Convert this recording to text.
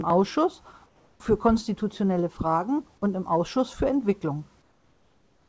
Ausschuss für konstitutionelle Fragen und im Ausschuss für Entwicklung.